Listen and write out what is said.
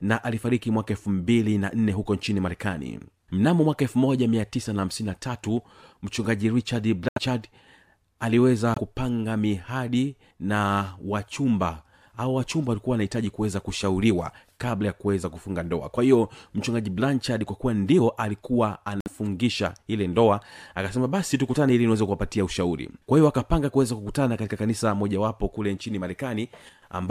na alifariki mwaka 24 huko nchini marekani mnamo mwaka 1953 mchungaji richard blanchard aliweza kupanga mihadi na wachumba au wachumba walikuwa wanahitaji kuweza kushauriwa kabla ya kuweza kufunga ndoa kwa hiyo mchungaji blanchard kwa kuwa ndio alikuwa anafungisha ile ndoa akasema basi tukutane ili niweze kuwapatia ushauri kwa hiyo wakapanga kuweza kukutana katika kanisa mojawapo kule nchini marekani ambalo